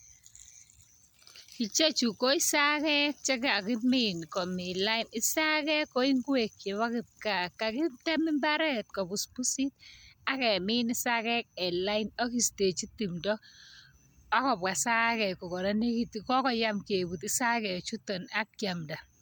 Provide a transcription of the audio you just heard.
Ichechu ko isagek chekakimin komin lain. Isagek ko ingwek chebo kipkaa. Kakitem imbaret kobusbusit ak kemin isagek eng' lain ak keistechi timto, akobwa isagek kokoranitu. Kokoyam keput isagechutok akiamta.